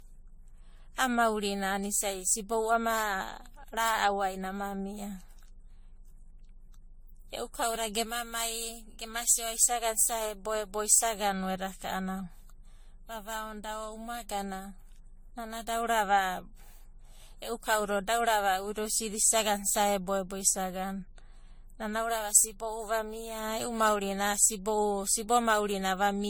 a'a maurina a'ana isa'i sibo'u ama ra'au aina ama mia. E'u kauda gema mai gema sia, isagana isa ebo ebo edaka a'anana vavaonoda uma gana, na da aurava e'u kauda, o da aurava uida osidi isagana isa ebo ebo. Nana aurava sibo'u vamia, e'u maurina sibo'u, sibo maurina